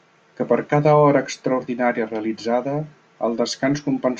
Que per cada hora extraordinària realitzada, el descans